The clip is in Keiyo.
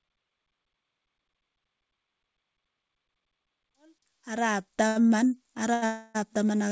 ara'ap tisap, ara'ap sisiit, ara'ap sogol, ara'ap taman, ara'ap taman